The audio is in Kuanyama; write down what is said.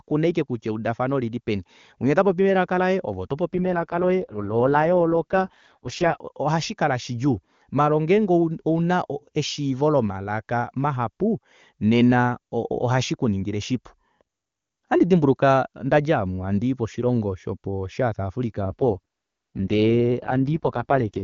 kakuna ashike kutya eudafano olili peni unya otapopi melaka laye ove otopopi melaka loye loo olayooloka ohashikala shidjuu maala ngenge ouna eshiivo lomalaka mahapu nena ohashikuningile shipu ohandi dimbuluka ondadja aamu handii poshilongo shopo south africa aapo ndee handii pokapale